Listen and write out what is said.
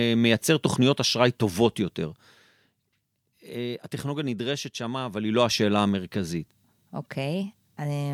אה, מייצר תוכניות אשראי טובות יותר. אה, הטכנולוגיה נדרשת שמה, אבל היא לא השאלה המרכזית. אוקיי. Okay. אמ,